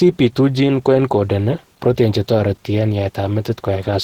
MECP2 gene ko encodeni, protein che toreti en yaet ap metit koyai kasit